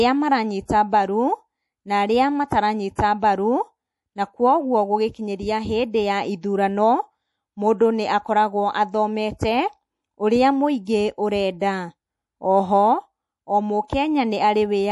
maranyita mbaru na arĩa mataranyita mbaru, na kwogwo gũgĩkinyĩria hĩndĩ ya ithurano mũndũ nĩ akoragwo athomete ũrĩa mũingĩ ũrenda. Oho o mũkenya nĩ arĩ